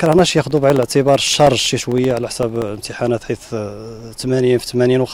كرهناش ياخذوا بعين الاعتبار الشارج شي شويه على حساب الامتحانات حيث 80 آه، في 80